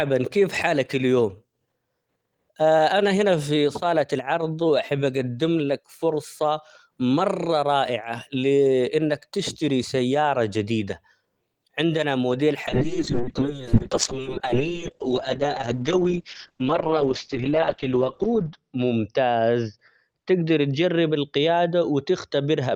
كيف حالك اليوم؟ أنا هنا في صالة العرض ،وأحب أقدم لك فرصة مرة رائعة ل إنك تشتري سيارة جديدة ،عندنا موديل حديث بيتميز بتصميم أنيق وأدائه قوي مرة ،واستهلاك الوقود ممتاز ،تقدر تجرب القيادة وتختبرها